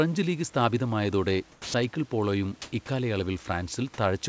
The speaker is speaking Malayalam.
ഫ്രഞ്ച് ലീഗ് സ്ഥാപിതമായതോടെ സൈക്കിൾ പോളോയും ഇക്കാലയളവിൽ ഫ്രാൻസിൽ തഴച്ചുവളർന്നു.